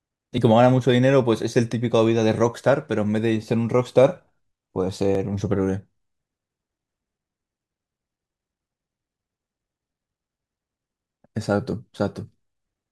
Y como gana mucho dinero, pues es el típico vida de rockstar, pero en vez de ser un rockstar, puede ser un superhéroe. Exacto, exacto.